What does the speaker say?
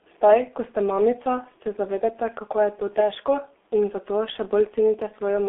Zdaj, ko ste mamica, se zavedate, kako je to težko, in zato še bolj cenite svojo